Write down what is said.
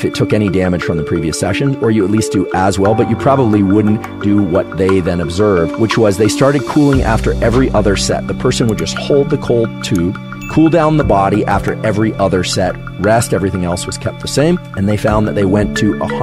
it took any damage from the previous session or you at least do as well, but you probably wouldn't do what they then observed, which was they they started cooling after every other set. The person would just hold the cold tube, cool down the body after every other set, rest, everything else was kept the same, and they found that they went to